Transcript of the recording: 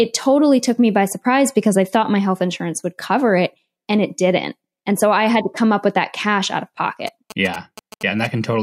it totally took me by surprise because I thought my health insurance would cover it and it didn't. And so I had to come up with that cash out of pocket. Yeah. Yeah. And that can totally